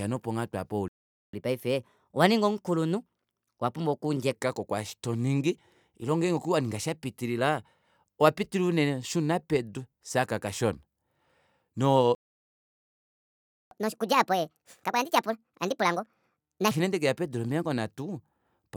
noponghatu opo uli paife owaninga omukulunhu owaumbwa okudjekako kwaashi toningi ile ngenge okwali waninga shapitilila owapitilila unene shuna pedu shaka kashona noo nokudja aapo kakwali hadi tyapula ohandi pula ngoo naashi nee ndekeya peedula omilongo nhatu opo